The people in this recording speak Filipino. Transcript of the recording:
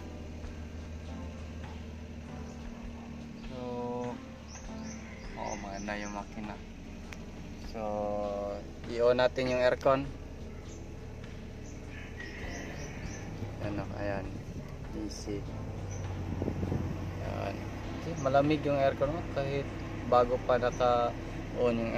So, oo, maganda yung makina. So, i-on natin yung aircon. Ano, ayan. Easy. Ayan. Okay, malamig yung aircon mo kahit bago pa naka-on yung